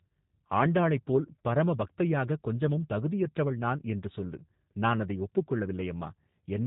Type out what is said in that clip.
ஆண்டாளைப் போல் பரம்பக்தையாகக் கொஞ்சமும் தகுதியற்றவள் நான் என்று சொல்லு நான் அதை ஒப்புக் கொள்ளவில்லை அம்மா